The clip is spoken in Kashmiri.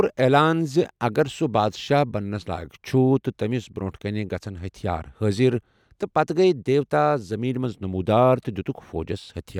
اعلان زِ اگر سۄ بادشاہ بننس لائق چھُ تہٕ تٔمِس برٛونٛٹھ کَنِہ گژھن ہتِٔھیار حٲضِر، تہٕ پتہٕ گیۍ دیوتا زمیٖن منٛز نمودار تہٕ دِتُکھ فوجس ہتٔھیار۔